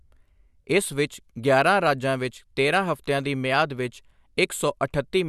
ਇਸ ਵਿੱਚ ਗਿਆਰਾਂ ਰਾਜਾਂ ਵਿੱਚ ਤੇਰਾਂ ਹਫ਼ਤਿਆਂ ਦੀ ਮਿਆਦ ਵਿੱਚ ਇੱਕ ਸੌ ਅਠੱਤੀ